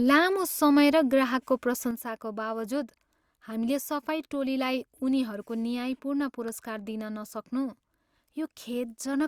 लामो समय र ग्राहकको प्रशंसाको बावजुद, हामीले सफाई टोलीलाई उनीहरूको न्यायपूर्ण पुरस्कार दिन नसक्नु यो खेदजनक